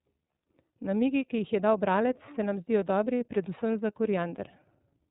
Namigi, ki jih je dal bralec, se nam zdijo dobri, predvsem za koriander.